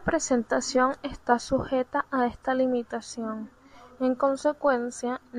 presentación está sujeta a esta limitación, en consecuencia,